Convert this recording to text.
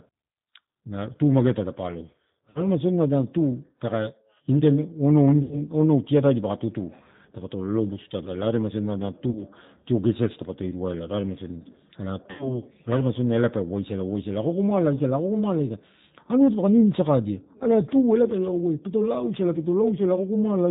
na tu magea tadapa aloa. Raremaisodina ada tu peke, ini kain onou, ini kain onou tiada dipaka tutu, dapato lolobusuisada raremaisodina tutu, tio, gesi, asu dapoto iruaela elae tuna ela pe lauaisala ako ako mala aika anua paka ninisakadi ena tu elai peto lauasala peto lauisala ako akomala